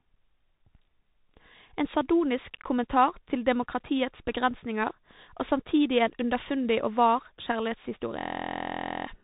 En sardonisk kommentar til demokratiets begrensninger, og samtidig en underfundig og vâr kjærlighetshistorie.